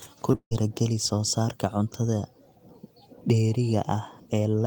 Ku dhiiri geli soosaarka cuntada dheeriga ah ee la